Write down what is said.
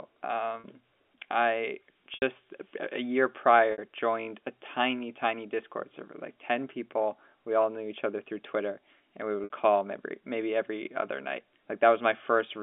um, I just a year prior joined a tiny, tiny Discord server, like 10 people. We all knew each other through Twitter, and we would call every, maybe every other night. Like that was my first